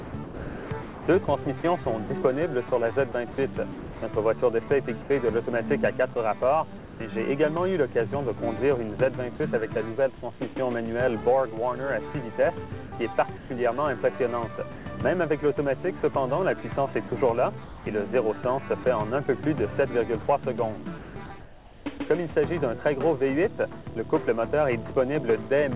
Deux transmissions sont disponibles sur la Z28. Notre voiture d'essai est équipée de l'automatique à quatre rapports, mais j'ai également eu l'occasion de conduire une Z28 avec la nouvelle transmission manuelle Borg Warner à 6 vitesses qui est particulièrement impressionnante. Même avec l'automatique, cependant, la puissance est toujours là et le 0-100 se fait en un peu plus de 7,3 secondes. Comme il s'agit d'un très gros V8, le couple moteur est disponible dès